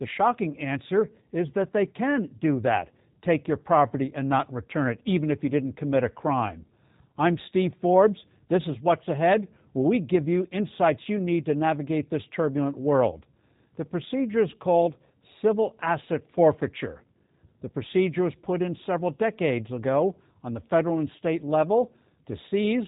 The shocking answer is that they can do that take your property and not return it, even if you didn't commit a crime. I'm Steve Forbes. This is What's Ahead, where we give you insights you need to navigate this turbulent world. The procedure is called civil asset forfeiture. The procedure was put in several decades ago on the federal and state level to seize,